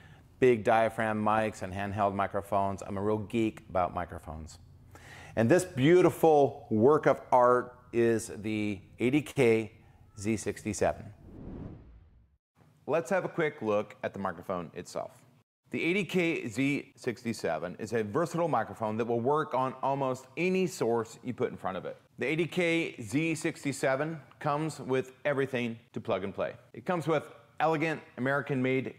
big diaphragm mics and handheld microphones. I'm a real geek about microphones. And this beautiful work of art is the ADK Z67. Let's have a quick look at the microphone itself. The ADK Z67 is a versatile microphone that will work on almost any source you put in front of it. The ADK Z67 comes with everything to plug and play. It comes with elegant American-made